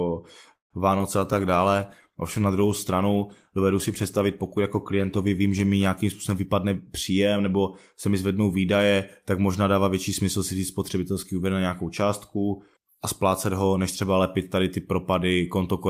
Vánoce a tak dále. Ovšem na druhou stranu dovedu si představit, pokud jako klientovi vím, že mi nějakým způsobem vypadne příjem nebo se mi zvednou výdaje, tak možná dává větší smysl si říct spotřebitelský úvěr na nějakou částku a splácet ho, než třeba lepit tady ty propady kontokorenty